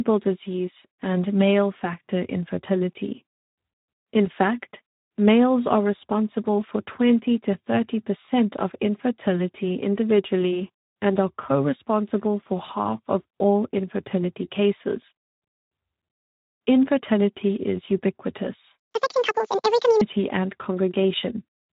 disease, and male factor infertility. In fact, Males are responsible for 20 to 30% of infertility individually and are co responsible for half of all infertility cases. Infertility is ubiquitous, affecting couples in every community and congregation,